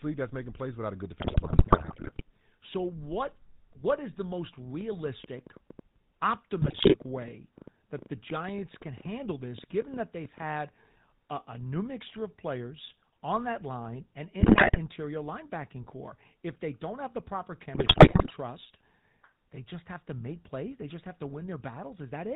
league that's making plays without a good defensive line. It's not happening. So what what is the most realistic, optimistic way that the Giants can handle this, given that they've had a, a new mixture of players on that line and in that interior linebacking core. If they don't have the proper chemistry and the trust, they just have to make plays. They just have to win their battles. Is that